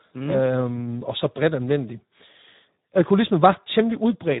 mm. øhm, og så bredt anvendelig. Alkoholisme var temmelig udbredt,